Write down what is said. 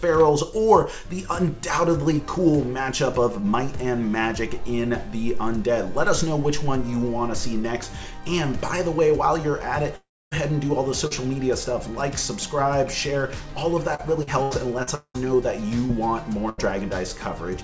ferals or the undoubtedly cool matchup of might and magic in the undead. Let us know which one you want to see next. And by the way, while you're at it, ahead and do all the social media stuff like, subscribe, share. All of that really helps and lets us know that you want more Dragon Dice coverage.